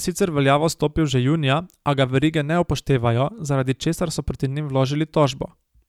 sicer v veljavo stopil že junija, a ga verige ne upoštevajo, zaradi česar so proti njim vložili tožbo.